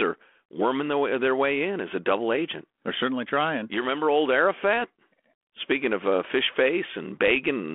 are worming their way, their way in as a double agent. They're certainly trying. You remember old Arafat? Speaking of uh, Fish Face and Begin